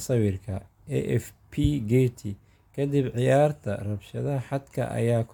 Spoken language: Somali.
sawirka, AFP/Getty. Ka dib ciyaarta, rabshadaha xadka ayaa